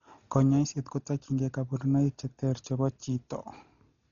Kanyoiset kotokying'ee kaborunoik cheter chebo chito